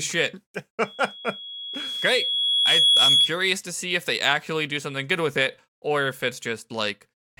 shit. Great. I I'm curious to see if they actually do something good with it or if it's just like,